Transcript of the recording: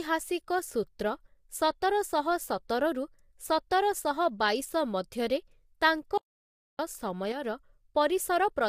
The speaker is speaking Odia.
ଐତିହାସିକ ସୂତ୍ର ସତରଶହ ସତରରୁ ସତରଶହ ବାଇଶ ମଧ୍ୟରେ ତାଙ୍କ ସମୟର ପରିସର